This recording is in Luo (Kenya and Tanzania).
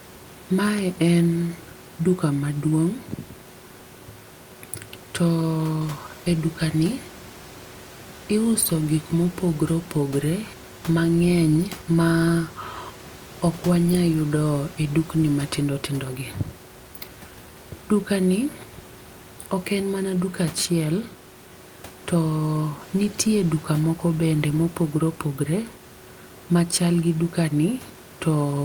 Mae en duka maduong' to e dukani iuso gikmopogre opogre mang'eny ma okwanya yudo e dukni matindotindogi. Dukani oken mana duka achiel to nitie duka moko bende mopogre opogre machal gi dukani to